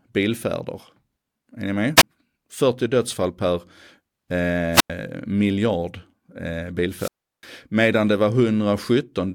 bilfärder. Är ni med? 40 dödsfall per Eh, miljard eh, bilfärder. Medan det var 117